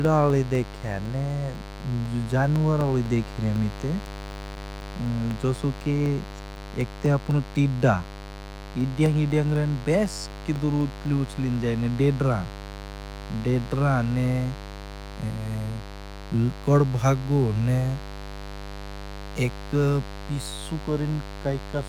अले देखिया ने, जानवर अले देखिया में ते। जसू के एक ते आपनो टीड़ा, इड्डियांग इड्डियांग रहें, बैस के दूरू उचली उचली जाये ने। डेड्रा, डेड्रा ने कड़ भाग ने एक पिसू करें काई